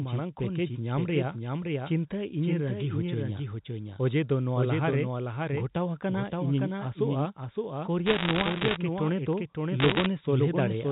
ᱢᱟᱲᱟᱝ ᱠᱷᱚᱱ ᱡᱷᱤᱡ ᱯᱮᱠᱮᱡᱽ ᱧᱟᱢ ᱨᱮᱭᱟᱜ ᱪᱤᱱᱛᱟᱹ ᱤᱧᱮ ᱨᱟᱹᱜᱤ ᱦᱚᱪᱚᱧᱟ ᱚᱡᱮᱫᱚ ᱱᱚᱶᱟ ᱞᱟᱦᱟᱨᱮ ᱜᱷᱚᱴᱟᱣ ᱟᱠᱟᱱᱟ; ᱤᱧᱤᱧ ᱟᱸᱥᱚᱜᱼᱟ ᱠᱩᱨᱤᱭᱟᱨ ᱱᱚᱶᱟ ᱮᱴᱠᱮᱴᱚᱬᱮ ᱫᱚ ᱞᱚᱜᱚᱱᱮ ᱥᱚᱞᱦᱮ ᱫᱟᱲᱮᱭᱟᱜᱼᱟ